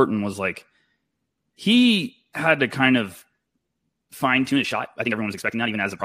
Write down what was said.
important was like he had to kind of fine tune his shot. I think everyone was expecting that, even as a